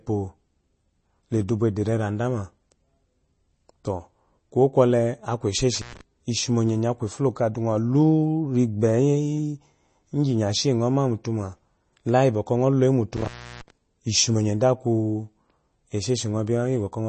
epwo la edubu. éderi eranda, ma, to, kuwo kwote aku eshéshi ishimo nyenyi aku ifulo kadu ngo lu rigbe ingyi inyashi iya ngɔ ma la iyi bwɔkwɔ mgɔ loyi mutu ishimo dsi aku esheshi ngo bingha iyi bwɔkwɔ ngɔ